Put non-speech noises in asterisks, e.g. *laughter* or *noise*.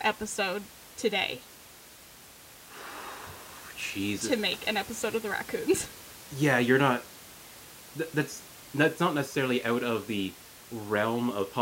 episode today. *sighs* Jesus. To make an episode of the raccoons. Yeah, you're not. Th- that's that's not necessarily out of the realm of